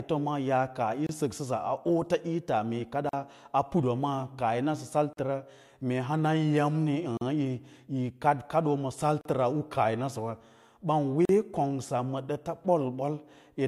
tom maa ngaa ya kaâh yi səksəsə a ɓota ꞌita yi kadaa pufwa maa mee kaaliyi na satləra mee hana yammi yi kaɗ kaɗoo ma saltəra u kaah yi masəwa, ɓan wee kongsa ma ɗəta bol bol